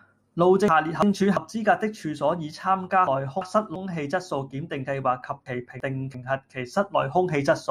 路政署下列合資格的處所已參加室內空氣質素檢定計劃及定期評核其室內空氣質